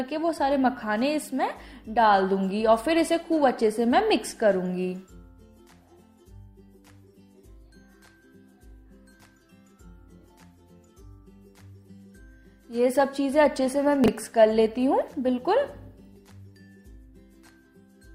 करके वो सारे मखाने इसमें डाल दूँगी और फिर इसे खूब अच्छे से मैं मिक्स करूँगी ये सब चीज़ें अच्छे से मैं मिक्स कर लेती हूँ बिल्कुल